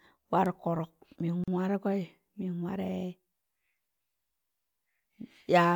warụk kọrọk mịn wargọị mịn warẹ yaad